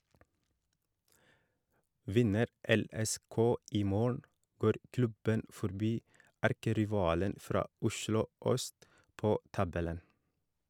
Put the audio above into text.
Vinner LSK i morgen, går klubben forbi erkerivalen fra Oslo øst på tabellen.